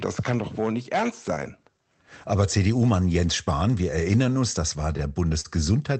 Das kann doch wohl nicht ernst sein. Aber CDU-Mann Jens Spahn, wir erinnern uns, das war der Bundesgesundheitsminister